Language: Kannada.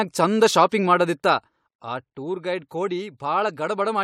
ಛಂದ ಷಾಪಿಂಗ್ ಮಾಡದಿತ್ತ, ಆ ಟೂರ್ ಗೈಡ್ ಖೋಡಿ ಭಾಳ ಗಡಬಡ